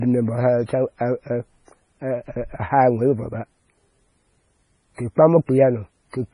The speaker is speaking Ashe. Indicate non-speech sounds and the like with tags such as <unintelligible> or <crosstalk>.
bin me embɔta aa <unintelligible> ke kpam okpi hano ke